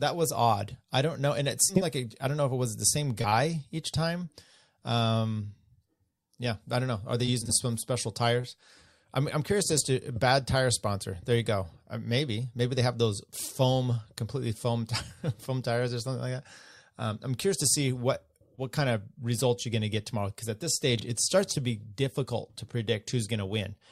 that was odd. I don't know, and it seemed like I I don't know if it was the same guy each time. Um, yeah, I don't know. Are they using some special tires? I'm, I'm curious as to bad tire sponsor. There you go. Uh, maybe maybe they have those foam completely foam t- foam tires or something like that. Um, I'm curious to see what what kind of results you're going to get tomorrow because at this stage it starts to be difficult to predict who's going to win.